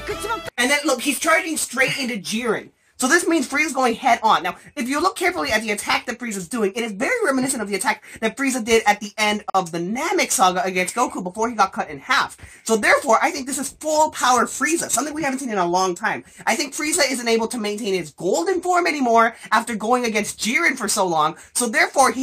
And then look, he's charging straight into Jiren. So this means Frieza's going head on. Now, if you look carefully at the attack that Frieza's doing, it is very reminiscent of the attack that Frieza did at the end of the Namek Saga against Goku before he got cut in half. So therefore, I think this is full power Frieza, something we haven't seen in a long time. I think Frieza isn't able to maintain his golden form anymore after going against Jiren for so long, so therefore he